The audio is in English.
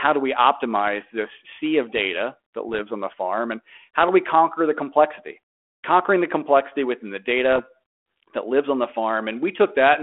how do we optimize this sea of data that lives on the farm and how do we conquer the complexity conquering the complexity within the data that lives on the farm. And we took that